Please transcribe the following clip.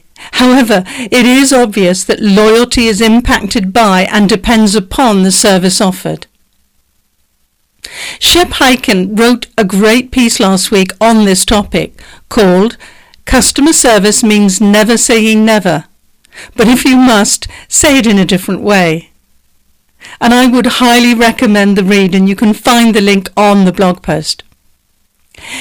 However, it is obvious that loyalty is impacted by and depends upon the service offered. Shep Hyken wrote a great piece last week on this topic called Customer Service Means Never Saying Never. But if you must, say it in a different way. And I would highly recommend the read, and you can find the link on the blog post.